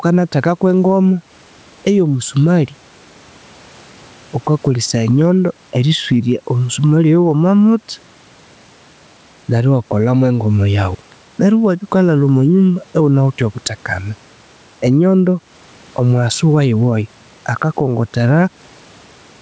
wukanatheka kwe ngomo eya musumalhi, wukakolesya enyondo eriswirya omusumalhi oyo wumwa muthi. Neryo iwakolha mwe ngomo yawu neryo iwabya wukalhalha munyumba iwunawithe obuthekane. Enyondo omuwasu wayu woyo akakongothera